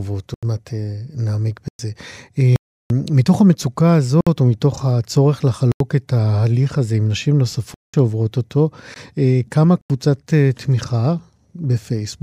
הקרובות, עוד מעט אה, נעמיק בזה. מתוך המצוקה הזאת, או מתוך הצורך לחלוק את ההליך הזה עם נשים נוספות שעוברות אותו, קמה קבוצת תמיכה בפייסבוק,